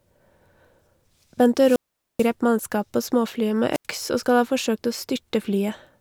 Benteraa mannskapet på småflyet med øks, og skal ha forsøkt å styrte flyet.